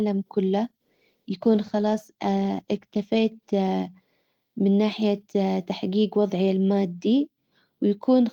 كله يكون خلاص اكتفيت من ناحية تحقيق وضعي المادي ويكون